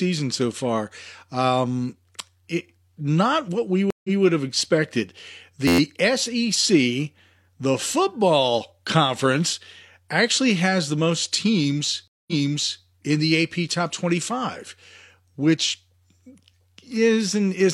season so far. Um, not what we would have expected. The SEC, the football conference, actually has the most teams in the AP top 25, which is and isn't